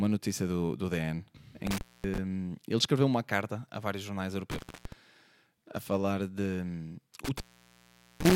notícia do, do DN, em um, ele escreveu uma carta a vários jornais europeus a falar de. Um, Por